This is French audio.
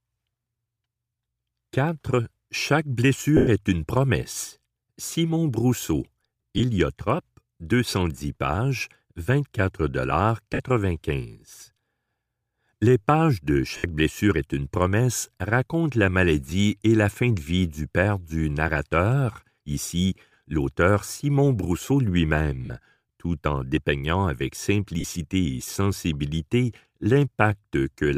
4. Chaque blessure est une promesse. Simon Brousseau, Iliotrope, 210 pages, 24,95 Les pages de Chaque blessure est une promesse racontent la maladie et la fin de vie du père du narrateur, ici l'auteur Simon Brousseau lui-même, tout en dépeignant avec simplicité et sensibilité l'impact que la